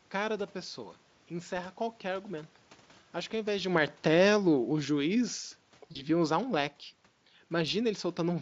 cara da pessoa. Encerra qualquer argumento. Acho que ao invés de um martelo, o juiz devia usar um leque. Imagina ele soltando um